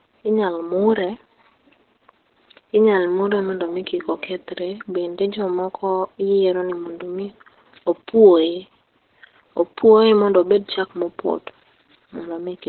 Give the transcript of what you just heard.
inyal mure inyal mure mondo kik kethre. Bende jomoko yiero ni mondo mi opuoye opuoye mondo obed chak mopoto mondo mi